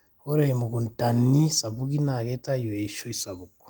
ore imukuntani sapuki naa keitayu eishoi sapuk